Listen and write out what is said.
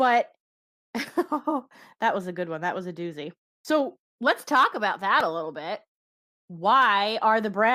But oh, that was a good one. That was a doozy. So let's talk about that a little bit. Why are the